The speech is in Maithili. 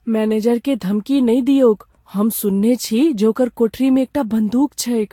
मैनेजरकेँ धमकी नहि दिऔक। हम सुनने छी जे ओकर कोठरी मे एकटा बन्दूक छैक।